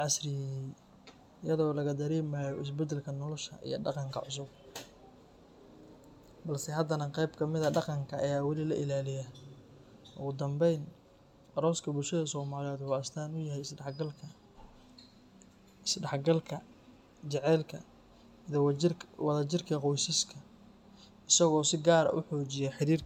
casriyeye, ogu danbeyn arooska wuxuu astaan uyahay jacelka iyo wada jirka